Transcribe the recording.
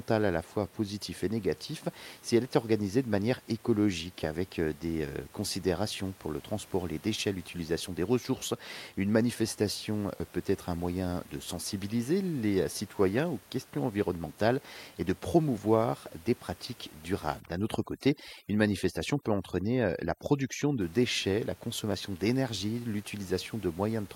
à la fois positif et négatif si elle est organisée de manière écologique avec euh, des euh, considérations pour le transport, les déchets, l'utilisation des ressources. Une manifestation euh, peut être un moyen de sensibiliser les citoyens aux questions environnementales et de promouvoir des pratiques durables. D'un autre côté, une manifestation peut entraîner la production de déchets, la consommation d'énergie, l'utilisation de moyens de